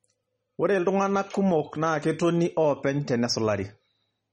Ore iltung'ana kumok naa nketoni oopeny tenesulari.